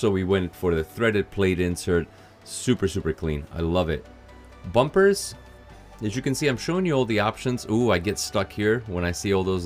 So we went for the threaded plate insert. Super, super clean. I love it. Bumpers, as you can see, I'm showing you all the options. Ooh, I get stuck here when I see all those